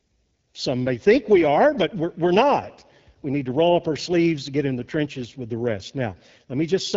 Some may think we are, but we're, we're, not. We need to roll up our sleeves, get in the trenches with the rest. Now, let me just